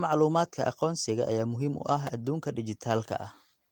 macluumaadka aqoonsiga ayaa muhiim u ah adduunka dhijitaalka ah.